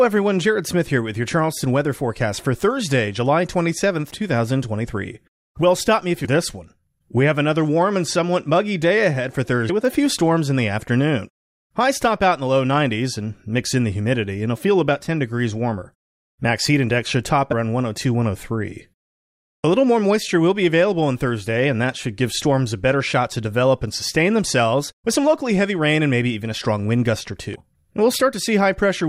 everyone. Jared Smith here with your Charleston weather forecast for Thursday, July 27th, 2023. Well, stop me if you've this one. We have another warm and somewhat muggy day ahead for Thursday with a few storms in the afternoon. Highs top out in the low 90s and mix in the humidity, and it'll feel about 10 degrees warmer. Max heat index should top around 102 103. A little more moisture will be available on Thursday, and that should give storms a better shot to develop and sustain themselves, with some locally heavy rain and maybe even a strong wind gust or two. We'll start to see high pressure